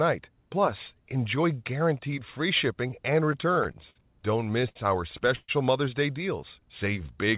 overnight. Plus, enjoy guaranteed free shipping and returns. Don't miss our special Mother's Day deals. Save big